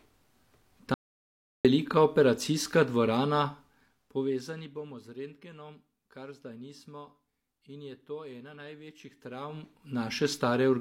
velika operacijska dvorana, povezani bomo z rentgenom, kar zdaj nismo in je to ena največjih travm naše stare